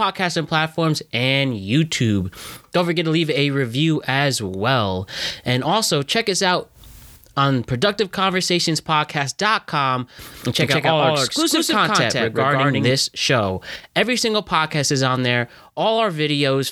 podcasting platforms and YouTube. Don't forget to leave a review as well. And also, check us out on productiveconversationspodcast.com and check out all our exclusive content regarding this show. Every single podcast is on there, all our videos